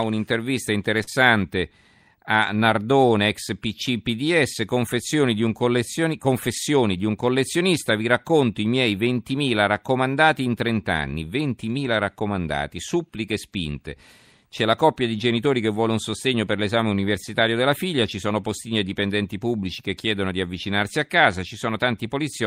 un'intervista interessante a Nardone, ex PC PDS, confessioni di, un confessioni di un collezionista, vi racconto i miei 20.000 raccomandati in 30 anni, 20.000 raccomandati, suppliche spinte. C'è la coppia di genitori che vuole un sostegno per l'esame universitario della figlia, ci sono postini e dipendenti pubblici che chiedono di avvicinarsi a casa, ci sono tanti poliziotti